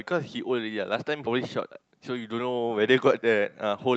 because he old already what last time always short what so you don't know whether got that hole